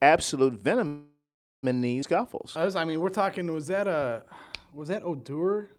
absolute venom in these scuffles. I was, I mean, we're talking. Was that a uh, was that Odor